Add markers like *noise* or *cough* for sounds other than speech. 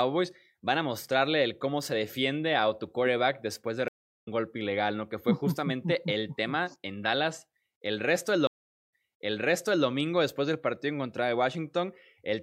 Cowboys, van a mostrarle el cómo se defiende a tu después de golpe ilegal, ¿no? Que fue *laughs* justamente el tema en Dallas el resto del domingo después del partido en contra de Washington, el